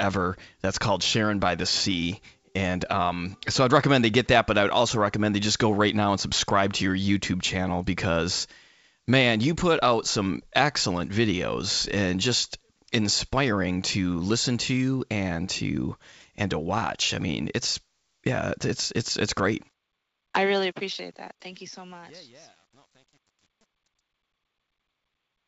forever. That's called Sharon by the Sea. And um, so I'd recommend they get that, but I would also recommend they just go right now and subscribe to your YouTube channel because, man, you put out some excellent videos and just inspiring to listen to and to and to watch. I mean, it's yeah, it's it's it's great. I really appreciate that. Thank you so much. Yeah, yeah. No, thank you for thank you for doing them. You know,